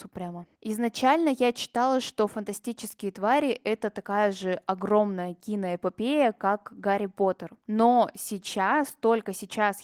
прямо. Изначально я читала, что «Фантастические твари» — это такая же огромная киноэпопея, как «Гарри Поттер». Но сейчас, только сейчас